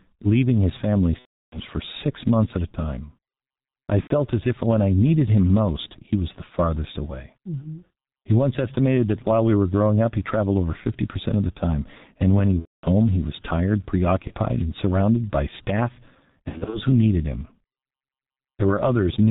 leaving his family for 6 months at a time. I felt as if when I needed him most, he was the farthest away. Mm-hmm. He once estimated that while we were growing up, he traveled over 50% of the time, and when he home, he was tired, preoccupied, and surrounded by staff and those who needed him. There were others